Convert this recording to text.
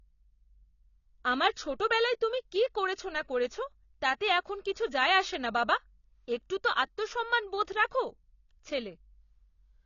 আমার ছোটবেলায় তুমি কি করেছ না করেছ তাতে এখন কিছু যায় আসে না, বাবা। একটু তো আত্মসম্মান বোধ রাখো! ছেলে